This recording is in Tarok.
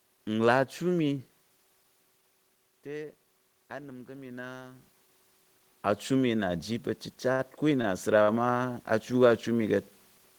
nlà achu mi te a nəm ká̱ mi la achu mi na ji pa̱ chichat ko inasira mma achu achu mi ka̱t